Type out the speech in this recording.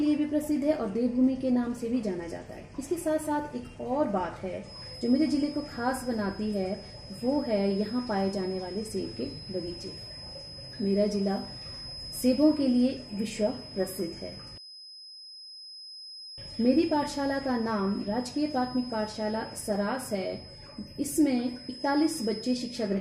लिए भी प्रसिद्ध है और देवभूमि के नाम से भी जाना जाता है इसके साथ साथ एक और बात है जो मेरे ज़िले को खास बनाती है वो है यहाँ पाए जाने वाले सेब के बगीचे मेरा ज़िला सेबों के लिए विश्व प्रसिद्ध है मेरी पाठशाला का नाम राजकीय प्राथमिक पाठशाला सरास है इसमें इकतालीस बच्चे शिक्षा ग्रहण